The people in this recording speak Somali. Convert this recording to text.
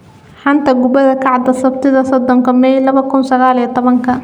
Xanta kubada cagta Sabtida sodonka may laba kun iyo sagal iyo tobanka: Sane, Hernandez, Hendrick, Bellingham